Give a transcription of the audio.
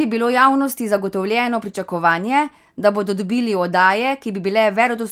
bi bilo javnosti zagotovljeno pričakovanje, da bodo dobili oddaje, ki bi bile